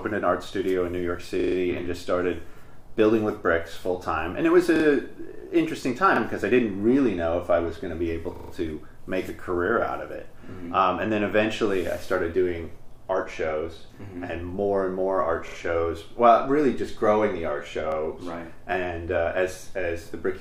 opened an art studio in New York City, and just started building with bricks full time. And it was a interesting time because I didn't really know if I was going to be able to make a career out of it. Mm-hmm. Um, and then eventually, I started doing art shows mm-hmm. and more and more art shows. Well, really just growing the art shows. Right. And uh, as as the